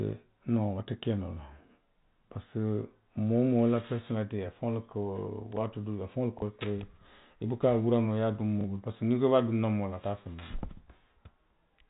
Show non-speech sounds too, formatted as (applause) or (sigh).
Euh noŋ wo te kee noo la parisiko moo woo moo la perisonaalitee afaŋo le ka wo, waatoo doo afaŋo le ka wo (unintelligible) i buka a wuraŋ noo i ye a duŋ moo bulu parisiko niŋ i ko i be a dunna moo la sanba la